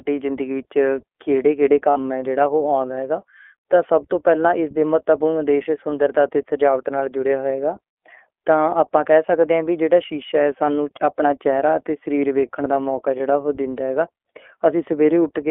ساڈی زندگی وچ کیڑے کِڑے کم نوں جیہڑا اوہ آؤندا ہے۔ تے سب توں پہلا اس دے مکھ مقصد خوبصورتی دی سجاوٹ نال جڑیا ہویا ہے۔ تاں اپّا کِس طرح سیسے وچ ساڈے چہرے تے شریر ویکھن دا جیہڑا موقعہ جیہڑا اوہ دیندا ہے۔ اسی سویرے اُٹھ کے